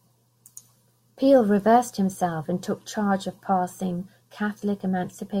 Peel reversed himself and took charge of passing Catholic Emancipation.